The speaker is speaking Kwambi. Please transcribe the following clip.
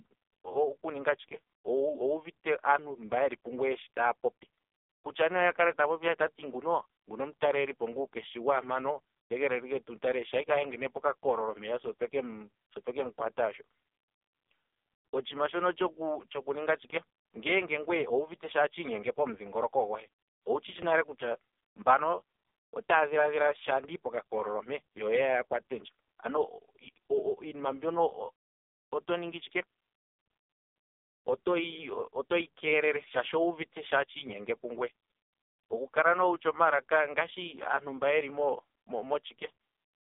okuninga tshike, owuuvite aantu mba yeli pungweye sho taapopi, kutya ne oya kale taa popi kutya aye nguno omutalelipo nguu keshi gwaampano, andiya ngaa tu tale sha ike ahengene poka kololo mpeya so tweke mu kwata, otshiima shono tshoku, ngeenge ngweye owuuvite sho tashi inyenge pomudhingoloko gohe, owutshitshi nale kutya mbano otaya dhilaadhila sha ndihi poka kololo mpeya yo oyeya yakwatendje, ano iinima mbyono oto ningi tshike otoyi keelele shaashi owuuvite shi tatshi inyege pungweye, oku kala noho wutshi omalaka ngashi aantu mba yeli mo- mo- mo tshike